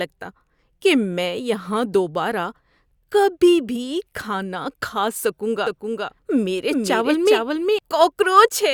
لگتا کہ میں یہاں دوبارہ کبھی بھی کھانا کھا سکوں گا، میرے چاول میں کاکروچ ہے۔